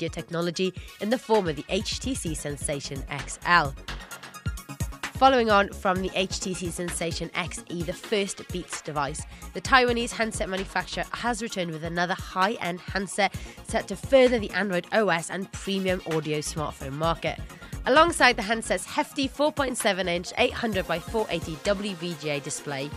technology in the form of the HTC Sensation XL. Following on from the HTC Sensation XE, the first Beats device, the Taiwanese handset manufacturer has returned with another high end handset set to further the Android OS and premium audio smartphone market alongside the handset's hefty 4.7 inch 800 by 480 WVGA display.